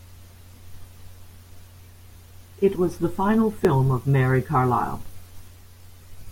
It was the final film of Mary Carlisle.